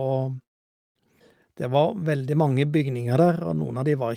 Og det var veldig mange bygninger der, og noen av de var